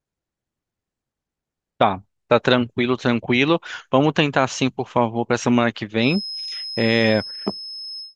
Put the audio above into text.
Tá, tá tranquilo, tranquilo. Vamos tentar sim, por favor, para semana que vem. É,